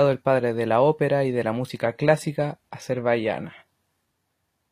el padre de la ópera y de la música clásica azerbaiyana.